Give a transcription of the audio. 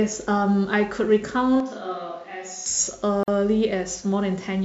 yes um I could recount uh as early as more than ten